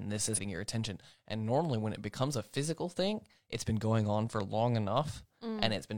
this is getting your attention. And normally, when it becomes a physical thing, it's been going on for long enough mm. and it's been